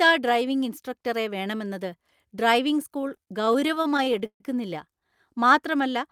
driving ഇൻസ്ട്രക്ടറെ വേണമെന്നത് driving school ഗൗരവമായി എടുക്കുന്നില്ല, മാത്രമല്ല